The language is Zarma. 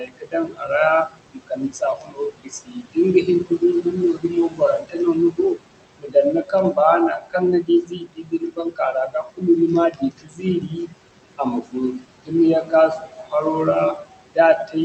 ka daŋ a ra, ma kande safuno ka gisi. Da ni ga hin ka gungum no da mo gwarante no ni go ma daŋ ni kamba naŋkaŋ ni di ziibi ize ni baŋkaara ga kulu ni ma di ka ziiri, a ma fun. Da ma ye kan sufu haro ra, da a tay